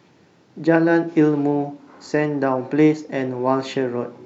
Jalan Ilmu Sandown Place and Walshe Road